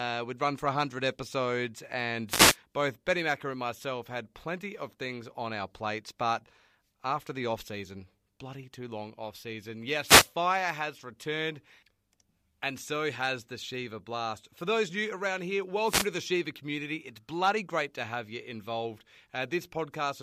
Uh, we'd run for 100 episodes, and both Benny Macker and myself had plenty of things on our plates. But after the off season, bloody too long off season, yes, the fire has returned, and so has the Shiva Blast. For those new around here, welcome to the Shiva community. It's bloody great to have you involved. Uh, this podcast